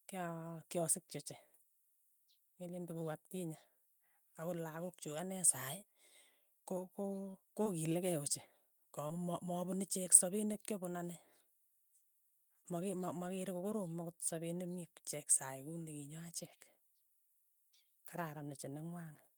kya kyasikchi ochei, melen tokouu atkinye. akot lakok chuk ane saii ko kokokilikei ochei, kamu ma- mapun ichek sapee nekyapun ane, make ma- makere ko koroom akot sapet nemii ichek saii kuu ni ki nyoo achek, kararan ochei neng'wai.